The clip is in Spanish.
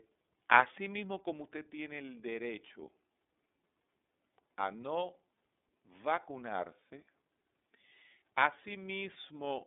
así mismo como usted tiene el derecho a no vacunarse, así mismo